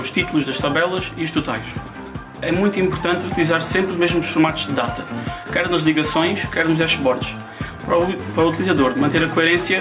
os títulos das tabelas e os totais é muito importante utilizar sempre os mesmos formatos de data, quer nas ligações, quer nos dashboards, para o, para o utilizador manter a coerência